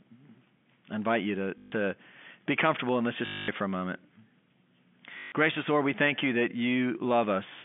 I invite you to, to be comfortable and let's just for a moment. Gracious Lord, we thank you that you love us.